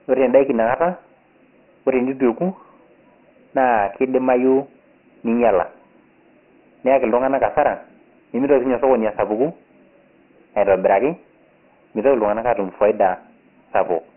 ore endaki inakata, ore enetu ekuu naa keidimayu neinyala neaki iltunganak asara, nemeitoki sii ninye osokoni asapuku aitobiraki, meitoki iltunganak aatum efaida sapuk